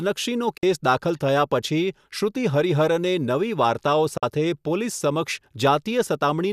બદનક્ષીનો case દાખલ થયા પછી, શ્રુતિ હરિહરને નવી વાર્તાઓ સાથે પોલીસ સમક્ષ જાતીય સતામણીનો